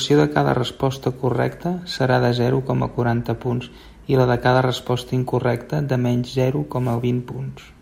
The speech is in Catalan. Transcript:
de cada resposta correcta serà de zero coma quaranta punts i la de cada resposta incorrecta de menys zero coma vint punts.